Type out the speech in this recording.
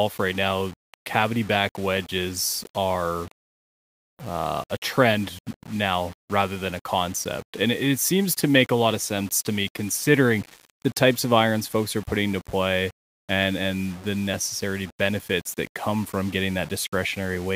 golf right now, cavity back wedges are uh, a trend now rather than a concept. And it, it, seems to make a lot of sense to me considering the types of irons folks are putting to play, and and the necessary benefits that come from getting that discretionary weight